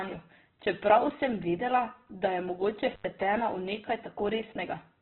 zanjo, čeprav sem vedela, da je mogoče vpletena v nekaj tako resnega?